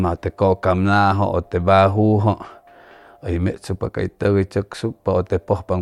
le cocab ñojo e teb bajujo tiy metsucpa cay te uy tsocsucpa o te pojpa